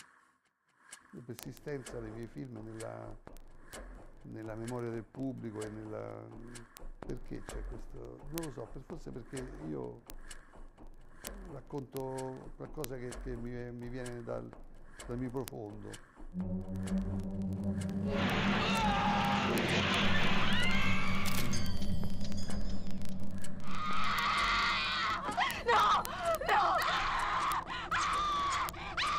di persistenza dei miei film nella, nella memoria del pubblico e nella... perché c'è questo? Non lo so, forse perché io racconto qualcosa che, che mi, mi, viene dal, dal mio profondo. No! No!